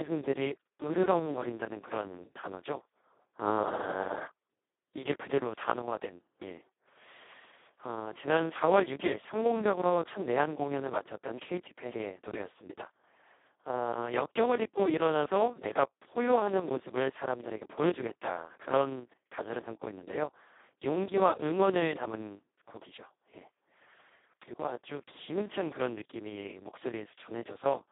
짐승들이 으르렁거린다는 그런 단어죠. Roar. 이게 그대로 단어화된 예. 어, 지난 4월 6일 성공적으로 첫 내한 공연을 마쳤던 케이티 페리의 노래였습니다. 아, 역경을 딛고 일어나서 내가 포효하는 모습을 사람들에게 보여주겠다 그런 가사를 담고 있는데요. 용기와 응원을 담은 곡이죠. 예. 그리고 아주 기운찬 그런 느낌이 목소리에서 전해져서